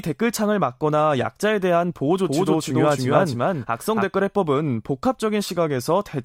댓글창을 막거나 약자에 대한 보호 조치도 중요하지만 악성 댓글 해법은 복합적인 시각에서